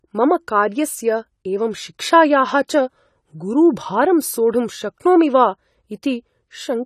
मम कार्यस्य एवं शिक्षायाः च गुरुभारं सोढुं शक्नोमि वा इति